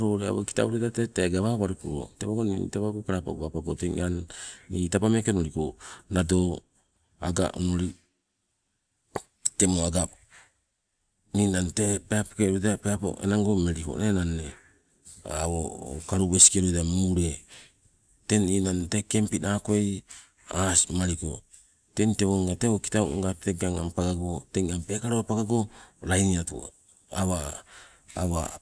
loo tee awoi kitauke gawawaluko tewago apago teng ang nii taba meeke onoliko nado aga onoli, temo aga ninang tee aga enango pepo meliko napo nee enanne o kalu weske loida mule, teng ninang tee kempi nakoi asimaliko teng tewonga tee kitaunga ninang teng ang peekala pagago lainiatu awa- awa